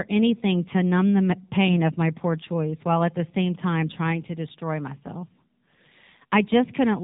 anything to numb the pain of my poor choice while at the same time trying to destroy myself. I just couldn't